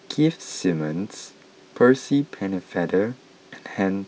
Keith Simmons Percy Pennefather and Henn